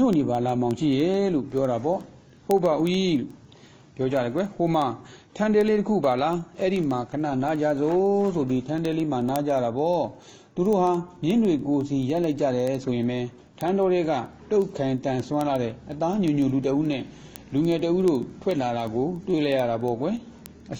ို့နေပါလားမောင်ကြီးရဲ့လို့ပြောတာပေါ့ဟုတ်ပါဦးပြောကြတယ်ကွယ်ဟိုမှာထန်တယ်လေးတစ်ခုပါလားအဲ့ဒီမှာခဏနားကြစို့ဆိုပြီးထန်တယ်လေးမှာနားကြတာပေါ့သူတို့ဟာမြင်းတွေကိုစီရက်လိုက်ကြတယ်ဆိုရင်ပဲထန်တော်တွေကတုတ်ခံတန်ဆွမ်းလာတဲ့အသားညူညူလူတအုပ်နဲ့လူငယ်တအုပ်တို့ထွက်လာတာကိုတွေ့လိုက်ရတာပေါ့ကွယ်အ